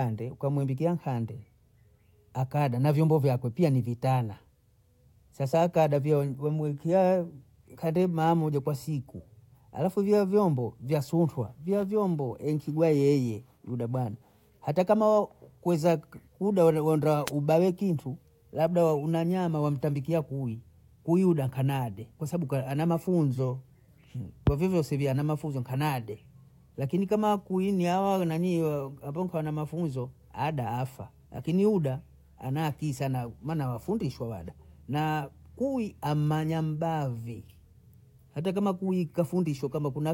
nkande ukamwimbikia nkande akada na vyombo vyako pia ni vitana, sasa akada vyao mweikiao kande mayamoja kwa siku, halafu viye vyombo vyasuntwa, viye vyombo enkigwayi eye uda bana hatakama kweza kuda ubale kintu labda una nyama wamtambikia kuyi uyuda kanade kwa sabu ana mafunzo, wavivosilia na mafunzo kanade akini kama akuini awa awa nanii ambao nkuwa na mafunzo ada afa lakini uda ana akii sana maana wafundishwa wada, na kuyi ammanya mbavi, hata kama kuyi kafundishwa kwamba kuna